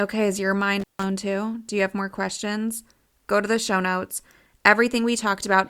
Okay, is your mind blown too? Do you have more questions? Go to the show notes. Everything we talked about